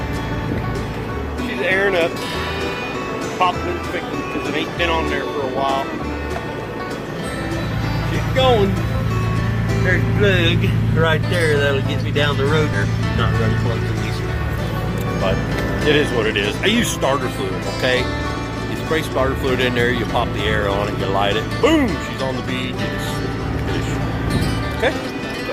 she's airing up, popping and fixing because it ain't been on there for a while. She's going. There's plug right there. That'll get me down the road there. Do not run plugs at least. But it is what it is. I use starter fluid, okay? spray starter fluid in there, you pop the air on it, you light it, boom, she's on the bead, you just finish. Okay? So,